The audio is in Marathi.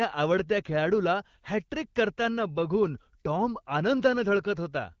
आवडत्या खेळाडूला हॅटट्रिक करताना बघून टॉम आनंदानं झळकत होता.